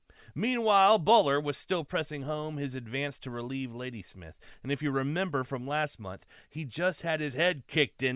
Meanwhile, Buller was still pressing home his advance to relieve Ladysmith, and if you remember from last month, he just had his head kicked in